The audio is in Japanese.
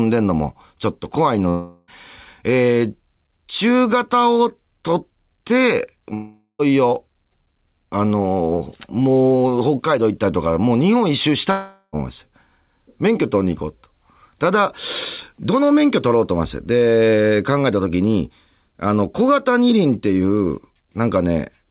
んでんのもちょっと怖いのえー、中型を取って、いよ、あのー、もう北海道行ったりとか、もう日本一周した思いました。免許取りに行こうと。ただ、どの免許取ろうと思いました。で、考えた時に、あの、小型二輪っていう、なんかね、